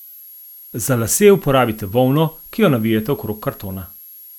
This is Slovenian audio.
Za lase uporabite volno, ki jo navijte okrog kartona.